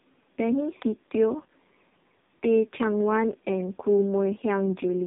Benny Se Teo Teh Cheang Wan and Koh Mui Hiang Julie